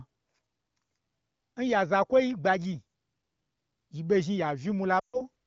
n ya zakwoi ngbagyi, yi ɓo zhni ya uyi mula ɓo,